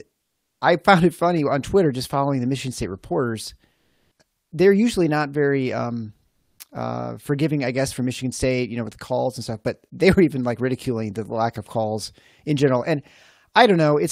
I found it funny on Twitter just following the Michigan State reporters. They're usually not very. Um, uh, forgiving, I guess, for Michigan State, you know, with the calls and stuff. But they were even like ridiculing the lack of calls in general. And I don't know. It's